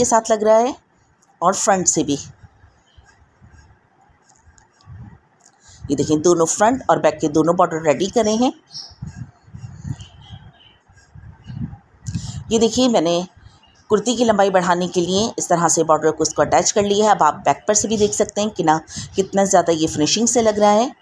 के साथ लग रहा है और फ्रंट से भी ये देखिए दोनों फ्रंट और बैक के दोनों बॉर्डर रेडी करे हैं ये देखिए मैंने कुर्ती की लंबाई बढ़ाने के लिए इस तरह से बॉर्डर को इसको अटैच कर लिया है अब आप बैक पर से भी देख सकते हैं कि ना कितना ज़्यादा ये फिनिशिंग से लग रहा है